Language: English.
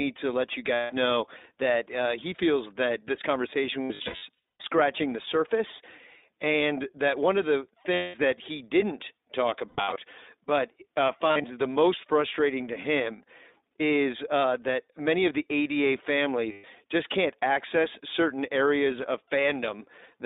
me to let you guys know that uh, he feels that this conversation was just scratching the surface and that one of the things that he didn't talk about but uh, finds the most frustrating to him is uh, that many of the ADA families just can't access certain areas of fandom